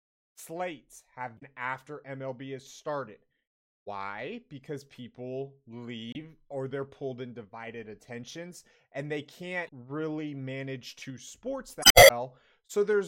slates have after MLB has started. Why? Because people leave or they're pulled in divided attentions and they can't really manage two sports that well. So there's